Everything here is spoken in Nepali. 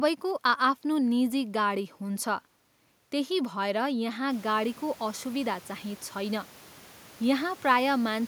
सबैको आआफ्नो निजी गाडी हुन्छ, त्यही भएर यहाँ गाडीको असुविधा चाहिँ छैन, यहाँ प्रायः